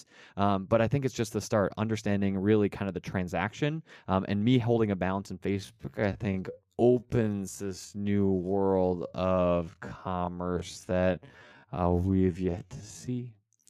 Um, but I think it's just the start, understanding really kind of the transaction, um, and me holding a balance in Facebook. I think opens this new world of commerce that uh, we have yet to see.